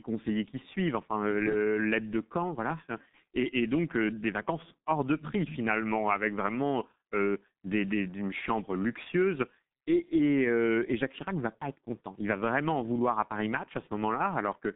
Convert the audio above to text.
conseillers qui suivent, enfin euh, l'aide de camp, voilà. Et, donc euh, des vacances hors de prix finalement, avec vraiment des, des, une chambre luxueuse. Et, et Jacques Chirac ne va pas être content. Il va vraiment en vouloir à Paris Match à ce moment-là, alors que